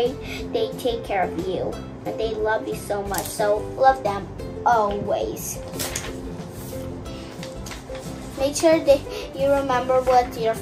they take care of you and they love you so much so love them always make sure that you remember what your